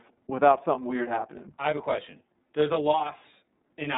without something weird happening. I have a question. Does a loss in